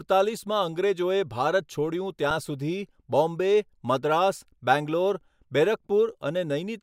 સુડતાલીસમાં અંગ્રેજોએ ભારત છોડ્યું ત્યાં સુધી, બોમ્બે, મદ્રાસ, બેંગ્લોર, બેરકપુર અને નૈનીતાલ